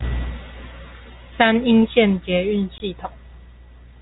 三鶯線捷運系統